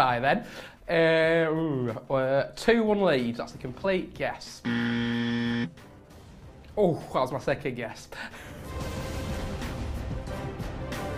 by then. 2-1 uh, uh Leeds, that's a complete guess. Oh, that was my second guess.